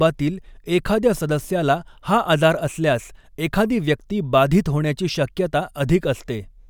कुटुंबातील एखाद्या सदस्याला हा आजार असल्यास एखादी व्यक्ती बाधित होण्याची शक्यता अधिक असते.